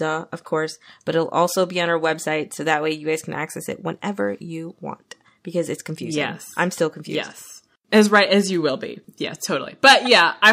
duh, of course, but it'll also be on our website. So that way you guys can access it whenever you want because it's confusing. Yes. I'm still confused. Yes. As right as you will be. Yeah, totally. But yeah, I